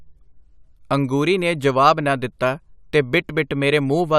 ਅੰਗੂਰੀ ਨੇ ਜਵਾਬ ਨਾ ਦਿੱਤਾ, ਤੇ ਬਿਟ ਬਿਟ ਮੇਰੇ ਮੂੰਹ ਵੱਲ